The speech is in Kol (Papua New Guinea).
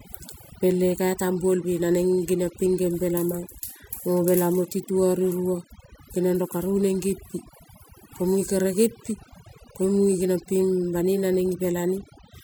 pele kai tabaol be naneng geniong ping gembe lamang ngobe lamo tutuong, ruruong genion rong karu neng gempi ko muge kere gempi koing muge geniong ping banoi naneng ipelane